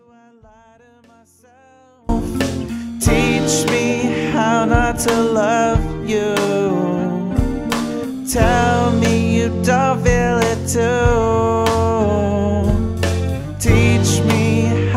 to love you. Tell me you don't feel it too. Teach me